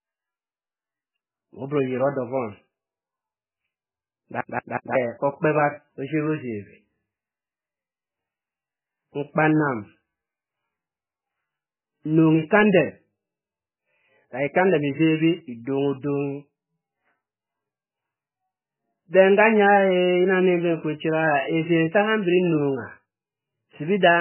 mo biri oyeri odo vonga da okpo ewatt ophiebbi ophiebbi mkpa nnam nnonga ikandem but ika ndem ephiebbi idongi odongi, den ga ya-e yim mi nvi nchera ka etzene cha kaam mbiri nnonga chibi da